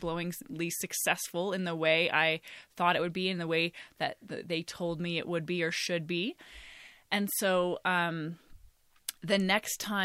mind-blowingly successful in the way i thought it would be in the way that they told me it would be or should be and so um, the next